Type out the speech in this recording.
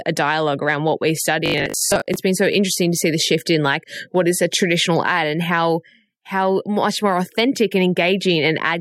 a dialogue around what we study, and it's so it's been so interesting to see the shift in like what is a traditional ad and how how much more authentic and engaging an ad